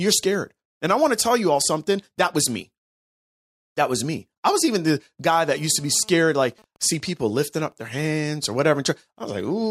you're scared. And I want to tell you all something. That was me. That was me. I was even the guy that used to be scared, like see people lifting up their hands or whatever. I was like, ooh,